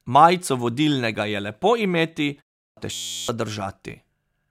Majico vodilnega je lepo imeti, a zadržati.